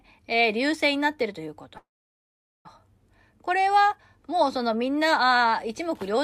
えー、流星になっているということ。これは、もうそのみんな、あ一目瞭